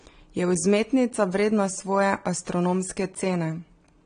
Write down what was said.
Je vzmetnica vredna svoje astronomske cene?